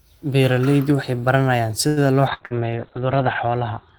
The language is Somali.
Beeraleydu waxay baranayaan sida loo xakameeyo cudurrada xoolaha.